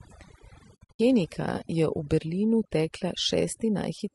Kenijka je v Berlinu tekla šesti